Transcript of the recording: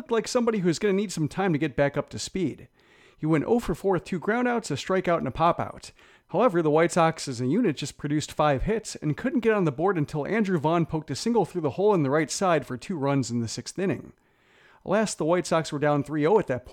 looked like somebody who is going to need some time to get back up to speed. He went 0 for 4 with two groundouts, a strikeout, and a popout. However, the White Sox as a unit just produced five hits and couldn't get on the board until Andrew Vaughn poked a single through the hole in the right side for two runs in the sixth inning. Alas, the White Sox were down 3 0 at that